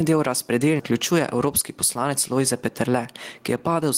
del razpredelnice zaključuje evropski poslanec Lojze Peterle, ki je padel